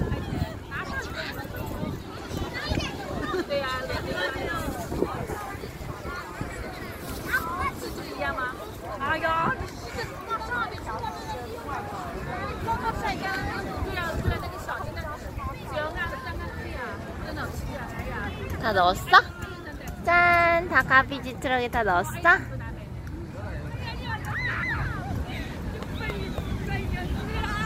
다 넣었어? 짠! 다 가비지 트럭에 다 넣었어?